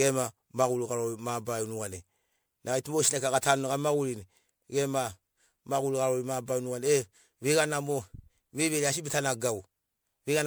gema maguri garori mabarari nuganai nai gai tu mogesina gatanuni gamagurini gema maguri garori kavana kara. mabarari nuganai veiga namo veiveiri asi bitana gau veiga